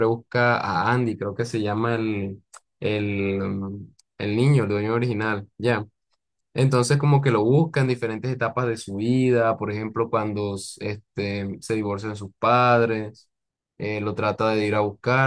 busca a Andy, creo que se llama el, el, mm, el niño, el dueño original, ya. Entonces como que lo buscan en diferentes etapas de su vida, por ejemplo, cuando s- este, se divorcian sus padres, eh, lo trata de ir a buscar,